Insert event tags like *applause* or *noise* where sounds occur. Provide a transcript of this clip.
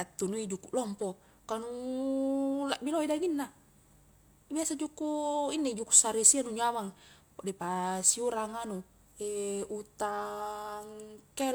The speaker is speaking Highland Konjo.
attunui juku' lompo, ka nu lakbi lohe daging na, biasa juku' inni, juku' sarisia nu nyamang, di pasi urang anu, *hesitation* utang